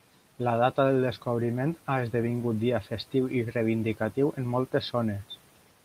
La data del descobriment ha esdevingut dia festiu i reivindicatiu en moltes zones.